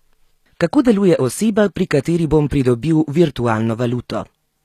Kako deluje oseba, pri kateri bom pridobil virtualno valuto?